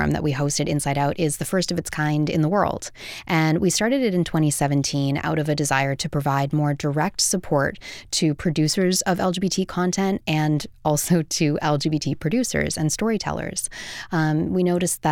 that we hosted Inside Out is the first of its kind in the world. And we started it in 2017 out of a desire to provide more direct support to producers of LGBT content and also to LGBT producers and storytellers. Um, we noticed